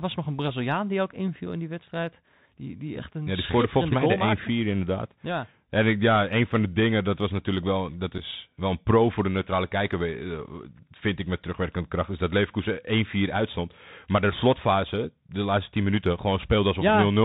was nog een Braziliaan die ook inviel in die wedstrijd. Die, die echt een Ja, die scoorde volgens mij de 1-4 inderdaad. Ja. En ik, ja, een van de dingen, dat was natuurlijk wel, dat is wel een pro voor de neutrale kijker, eh, vind ik met terugwerkende kracht, is dat Leverkusen 1-4 uitstond. Maar de slotfase, de laatste 10 minuten, gewoon speelde alsof het 0-0